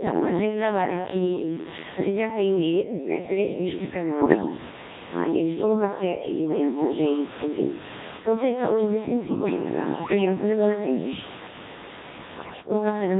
Então, a gente trabalha aqui, a gente atende eles, né, três dias por semana. Aí eles tomam um café aqui de manhã com a gente. São cerca hoje de 150 crianças e adolescentes. Tomam café da